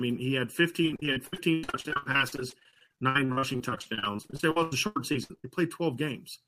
mean, he had 15, he had 15 touchdown passes, nine rushing touchdowns. And say, well, it's a short season. They played 12 games.